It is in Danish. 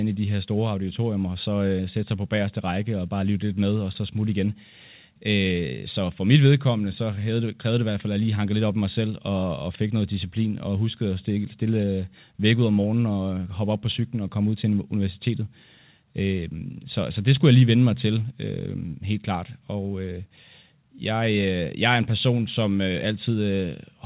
ind i de her store auditoriumer, så øh, sætte sig på bagerste række og bare lytte lidt med, og så smutte igen. Øh, så for mit vedkommende, så havde det, krævede det i hvert fald, at jeg lige hankede lidt op mig selv og, og fik noget disciplin og huskede at stille, stille øh, væk ud om morgenen og hoppe op på cyklen og komme ud til universitetet. Øh, så, så det skulle jeg lige vende mig til, øh, helt klart. Og øh, jeg, øh, jeg er en person, som øh, altid øh,